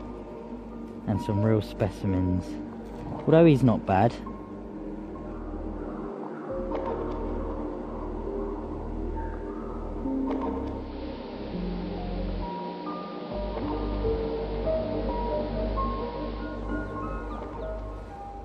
and some real specimens although he's not bad